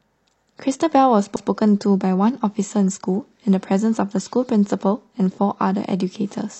Christabel was spoken to by one officer in school in the presence of the school principal and four other educators